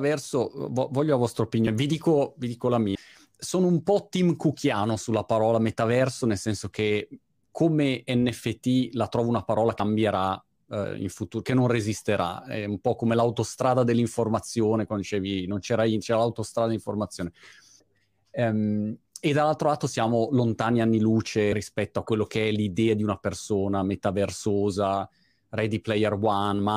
metaverso eh, vo- voglio la vostra opinione, vi dico, vi dico la mia. Sono un po' team cucchiano sulla parola metaverso, nel senso che come NFT la trovo una parola che cambierà eh, in futuro, che non resisterà. È un po' come l'autostrada dell'informazione, quando dicevi non c'era, in, c'era l'autostrada dell'informazione. Um, e dall'altro lato siamo lontani anni luce rispetto a quello che è l'idea di una persona metaversosa, Ready Player One,